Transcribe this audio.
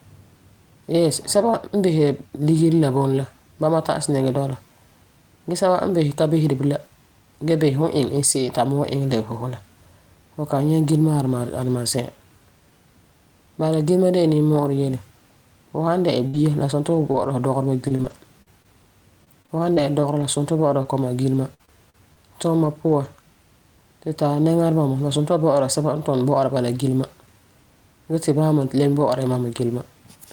Yɛs. Sɛba n biseri ligeri la buno bama ta'am sina dɔla. Gee sɛba n bisɛ ka biseri Bilam gee bisera la sɛla ti fu iŋɛ bo e la, fu kan nyɛ gilema aduma aduma zi'an. Bala gilema de la nimmu'urɛ yele. Fu san dɛna bia la suni ti fu bɔ'ɔra fu dɔgereba gilema. Fu san dɛna dɔgera la nari ti fu bɔ'ɔra fu kɔma gilema. Tuuma puan, tu nari nɛŋa duma mɛ. La sun ba bɔ'ɔra sɛba n tuni ba la gilema. Gee ti bama me lem bɔ'ɔra yamam me gilema.